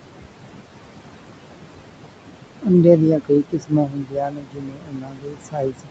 انڈیاں کئی قسمیں ہندیاں، جیویں انہاں دے سائز تے